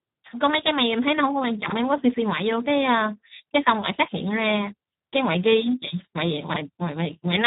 có mấy cái mày em thấy nó không có quan trọng em có cc ngoại vô cái ờ, cái xong ngoại phát hiện ra cái ngoại ghi á chị ngoại ngoại ngoại ngoại, ngoại